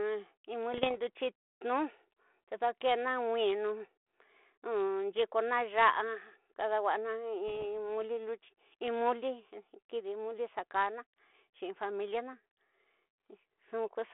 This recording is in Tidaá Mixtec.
in mui ndeliyi tnu te dakeña winuñu nyikona yara, kada xawana in mui kidawani ni kaxa kada xawana familienxi